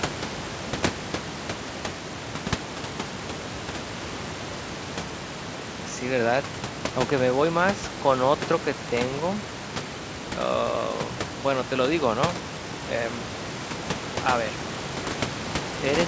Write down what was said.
sí, ¿verdad? Aunque me voy más con otro que tengo, ah, bueno, te lo digo, ¿no? Em, a ver, eres